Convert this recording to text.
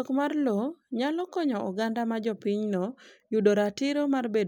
mar lowo nyalo konyo oganda ma jopinyno yudo ratiro mar bedo